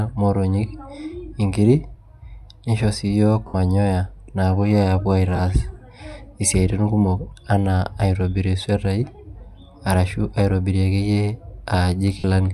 motonyi nkirik nisho si yiok manyoya napuoi aitaas siatin kumok anaaaitobirie sweatai ashu akeyie aajo kilani.